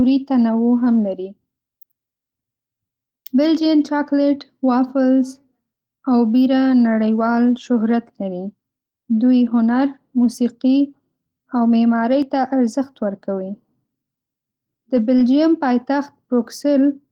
تنوع لري. بلجین چاکلیټ، وافلز، او بیره نړیوال شهرت لري. دوی هنر، موسیقي او معمارۍ ته ارزښت ورکوي. د بلجیم پایتخت،‌ بروکسل